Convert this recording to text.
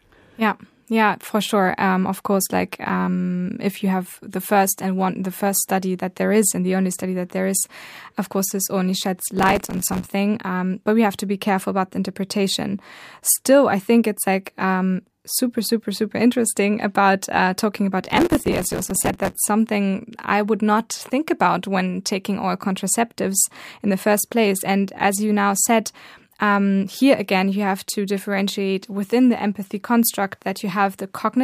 Yeah. Yeah, for sure. Um, of course, like um, if you have the first and one, the first study that there is, and the only study that there is, of course, this only sheds light on something. Um, but we have to be careful about the interpretation. Still, I think it's like um, super, super, super interesting about uh, talking about empathy, as you also said. That's something I would not think about when taking oral contraceptives in the first place. And as you now said, um, here again, you have to differentiate within the empathy construct that you have the cognitive,